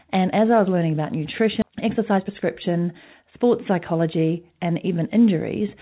And as I was learning about nutrition, exercise prescription, sports psychology, and even injuries,